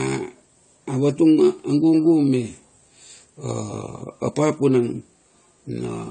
Avatung gugu ma apap vunang.